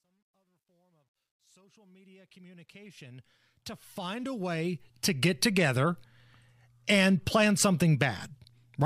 some other form of social media communication, to find a way to get together and plan something bad,